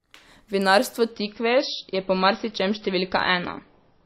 Vinarstvo Tikveš je po marsičem številka ena.